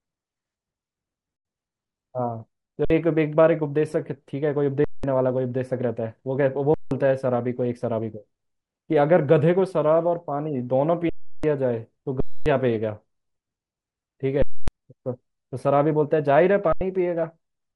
हाँ तो एक एक बार एक उपदेशक ठीक है कोई उपदेश देने वाला कोई उपदेशक रहता है वो कह वो बोलता है शराबी को एक शराबी को कि अगर गधे को शराब और पानी दोनों पीने दिया जाए तो गधा क्या पिएगा ठीक है तो, तो शराबी बोलता है जाहिर है पानी पिएगा